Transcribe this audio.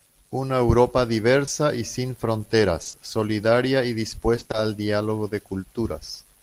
Una Europa diversa y sin fronteras, solidaria y dispuesta al diálogo de culturas.